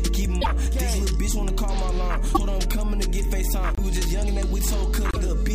he nine. These little bitch wanna call my line. Told her I'm coming to get FaceTime. was just young and that we told cutters. nigga a